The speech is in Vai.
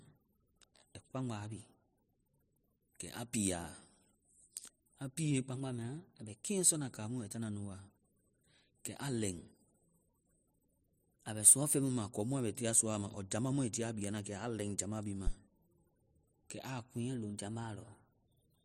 ai kpaŋgba bi. Kɛ a pii a. A piie kpaŋgba mɛ a, a bɛ keŋ sona kamu, ai tana nu wa. Kɛ a ɛŋ. A bɛ suuɔ feŋ mu makɔŋ mu a bɛ suuɔ a ma so jambá mu ai tia a bia na, kɛ a lɛŋ jamba bi ma. Kɛ a kugɛ loŋ jamba lɔ.